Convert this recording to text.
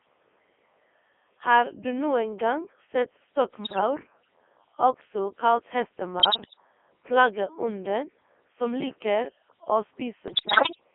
Har du noen gang sett stokkmaur, også kalt hestemaur, plageånden som liker å spise seg